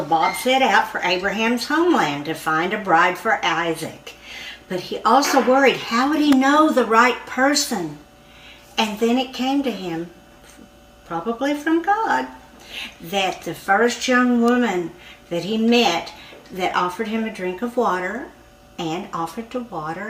Bob set out for Abraham's homeland to find a bride for Isaac. But he also worried, how would he know the right person? And then it came to him, probably from God, that the first young woman that he met that offered him a drink of water and offered to water